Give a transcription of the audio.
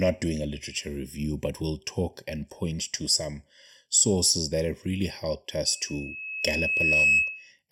not doing a literature review, but we'll talk and point to some sources that have really helped us to gallop along